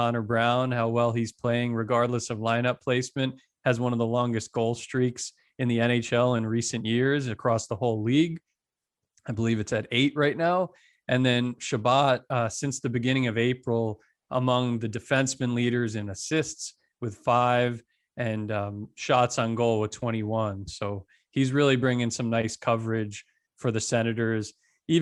Connor Brown, how well he's playing, regardless of lineup placement, has one of the longest goal streaks in the NHL in recent years across the whole league. I believe it's at eight right now. And then Chabot, uh, since the beginning of April, among the defenseman leaders in assists with five and um, shots on goal with 21. So he's really bringing some nice coverage for the Senators even